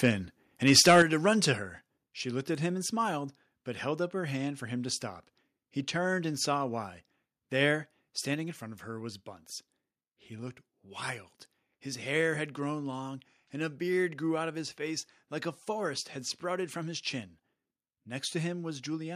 Finn, and he started to run to her. She looked at him and smiled, but held up her hand for him to stop. He turned and saw why. There, standing in front of her, was Bunce. He looked wild. His hair had grown long, and a beard grew out of his face like a forest had sprouted from his chin. Next to him was Juliana,